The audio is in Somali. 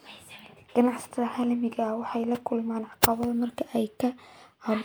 Ganacsatada caalamiga ah waxay la kulmaan caqabado marka ay ka